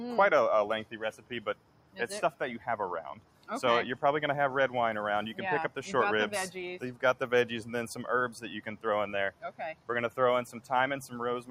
quite a, a, lengthy recipe, but is it's it? stuff that you have around. Okay. So you're probably going to have red wine around. You can yeah. pick up the short You've got ribs. The veggies. You've got the veggies and then some herbs that you can throw in there. Okay. We're going to throw in some thyme and some rosemary.